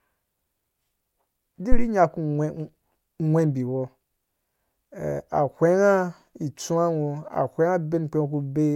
di wuri nyaku ghweebi wɔɔ eh a ghwengha itsũwũ ngho aghwengha ubin kpi ngho ku beyi